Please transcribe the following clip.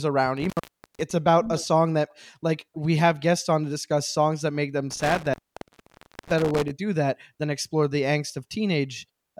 around about a mm-hmm. song that like we have guests on to discuss songs that make them do that than explore the angst of teenage